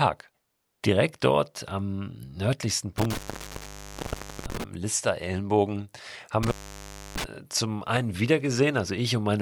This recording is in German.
Tag. Direkt dort am nördlichsten am Lister Ellenbogen, haben dann zum einen wiedergesehen, also ich und meine